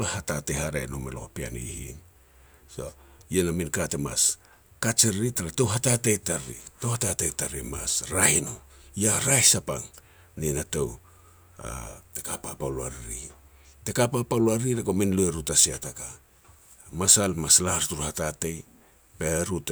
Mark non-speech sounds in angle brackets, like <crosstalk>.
lo e hatatei haraeh i nom e lo a pean hihin. So, ien a min ka te mas kaj e riri tara tou hatatei tariri. Tou hatatei tariri e mas raeh i no, ia raeh sapang nin a tou <hesitation> te ka papal ua riri. Te ka papal ua riri, re gumin lu e ru ta sia taka. Masal mas lar tur hatatei, be ru te